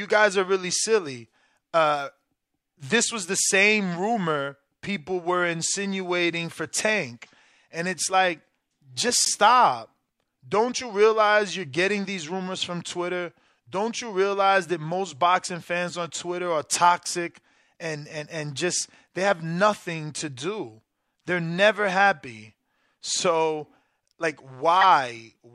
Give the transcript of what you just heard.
guys are really silly. Uh, this was the same rumor people were insinuating for Tank. And it's like, just stop. Don't you realize you're getting these rumors from Twitter? Don't you realize that most boxing fans on Twitter are toxic and, and, and just they have nothing to do? They're never happy. So, like, why?